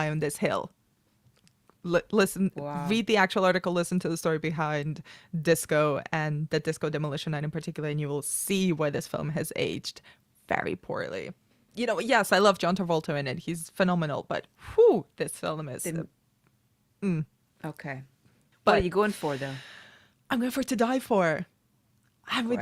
on this hill. L listen, wow. read the actual article, listen to the story behind Disco and the Disco Demolition Night in particular, and you will see why this film has aged very poorly. You know, yes, I love John Travolta in it. He's phenomenal, but whew, this film is. The, mm. Okay. But what are you going for though? I'm going for To Die For. I'm with